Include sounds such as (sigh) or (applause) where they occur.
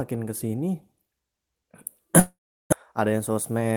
makin kesini (clears throat) ada yang sosmed